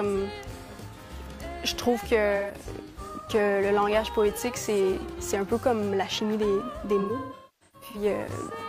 Comme Je trouve que, que le langage poétique, c'est un peu comme la chimie des, des mots. Puis, euh,